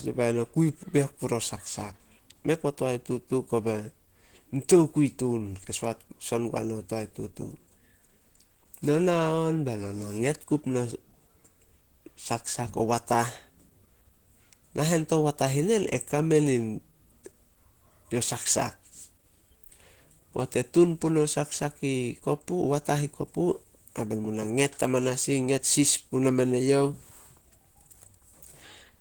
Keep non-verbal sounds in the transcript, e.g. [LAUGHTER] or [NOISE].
Mei puo toae tutu, kobai in tokui tun ke [UNINTELLIGIBLE] son guana toae tutu. No na on beno na nget kup no [UNINTELLIGIBLE] watah, nahen to watah i nen, e kame nin, yo saksak. Poat e tun puno [UNINTELLIGIBLE] watah i kopu, ai men muna nget hamanas ih, nget sis puno men eyouh-